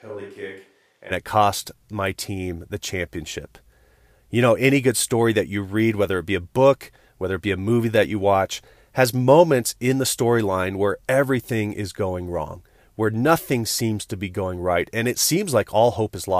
penalty kick and it cost my team the championship. You know, any good story that you read, whether it be a book, whether it be a movie that you watch, has moments in the storyline where everything is going wrong, where nothing seems to be going right, and it seems like all hope is